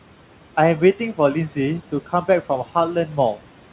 I'm waiting for Lindsay to come back from Heartland Mall